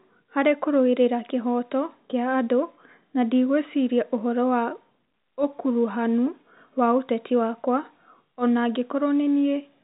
harĩ kũrũĩrĩra kĩhooto kĩa andũ na ndigwĩciria ũhoro wa ũkuruhanu wa ũteti wakwa o na angĩkorwo nĩ niĩ